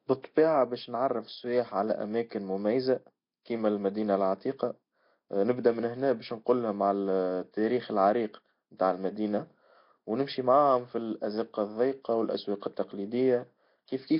بالطبيعة باش نعرف السياح على أماكن مميزة، كيما المدينة العتيقة، نبدأ هنا باش نقولها مع التاريخ العريق نتاع المدينة ونمشي معهم في الأزقة الظيقة والأسواق التقليدية، كيف كيف